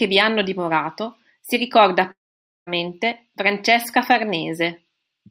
vi hanno dimorato si ricorda particolarmente Francesca Farnese.